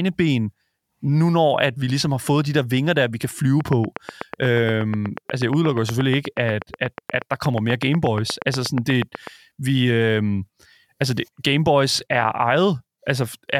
ben, nu når at vi ligesom har fået de der vinger der, vi kan flyve på. Øhm, altså jeg udelukker selvfølgelig ikke, at, at, at der kommer mere Game Boys. Altså sådan det, vi, øhm, altså det, Game Boys er ejet, altså er